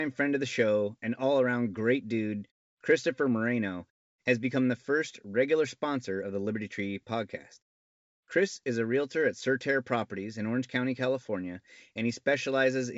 friend of the show and all around great dude, Christopher Moreno, has become the first regular sponsor of the Liberty Tree podcast. Chris is a realtor at Surterre Properties in Orange County, California, and he specializes